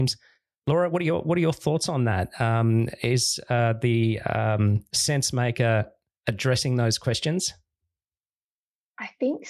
Laura, what are your what are your thoughts on that? Um, is uh, the um, sense maker addressing those questions? I think